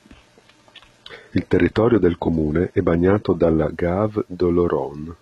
Il territorio del comune è bagnato dalla gave d'Oloron.